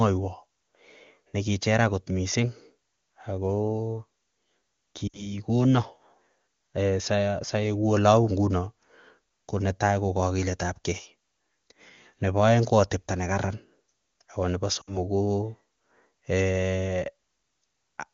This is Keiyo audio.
nekichera akot mising, ako kikona sa- saek ku olauu ng'uno, ko netai ko kakilet ap kei, nepo aeng' ko atepto nekararan, ko nepo somok ko